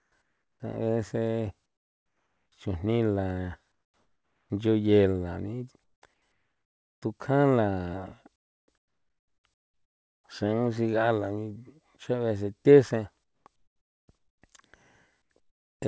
ese chujnila yu yela ni tukjan la sen sigala nii cha'ue se tese